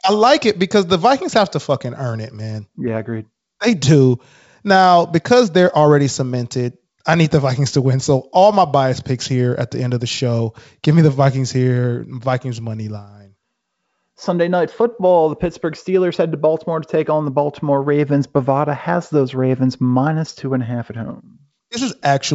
I like it because the Vikings have to fucking earn it, man. Yeah, agreed. They do. Now, because they're already cemented, I need the Vikings to win. So all my bias picks here at the end of the show. Give me the Vikings here, Vikings money line. Sunday night football, the Pittsburgh Steelers head to Baltimore to take on the Baltimore Ravens. Bovada has those Ravens minus two and a half at home. This is actually